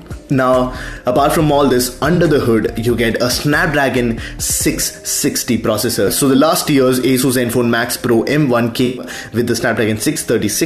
Now, apart from all this, under the hood, you get a Snapdragon 660 processor. So the last year's ASUS Zenfone Max Pro M1 came with the Snapdragon 636,